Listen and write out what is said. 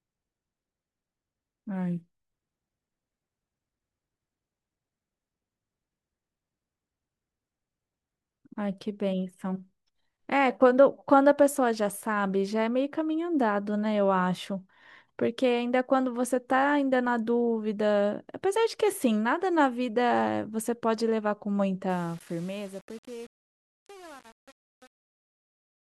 Ai, ai, que bênção. É, quando, quando a pessoa já sabe, já é meio caminho andado, né? Eu acho. Porque ainda quando você tá ainda na dúvida, apesar de que assim, nada na vida você pode levar com muita firmeza, porque chega lá na frente e de repente, ah, eu quero, quero,